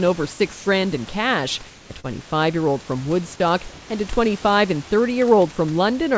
over six grand in cash. A 25 year old from Woodstock and a 25 and 30 year old from London